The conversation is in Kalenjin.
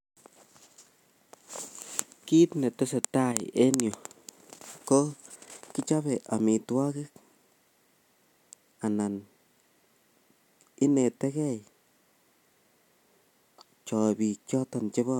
Kiit netesetai en yuu ko kichobe amitwokik anan inetekei chibiik choton chebo